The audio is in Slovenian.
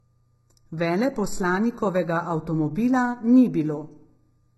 Veleposlanikovega avtomobila ni bilo.